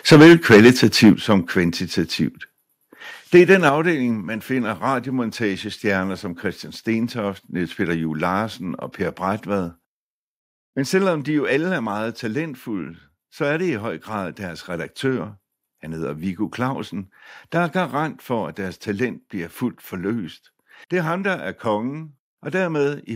såvel kvalitativt som kvantitativt. Det er i den afdeling, man finder radiomontagestjerner som Christian Stentoft, Niels Peter Juhl Larsen og Per Bratvad. Men selvom de jo alle er meget talentfulde, så er det i høj grad deres redaktør, han hedder Viggo Clausen, der er garant for, at deres talent bliver fuldt forløst. Det er ham, der er kongen, og dermed i